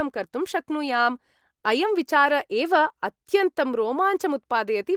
कर्तुं शक्नुयाम् । अयं विचार एव अत्यन्तं रोमाञ्चमुत्पादयति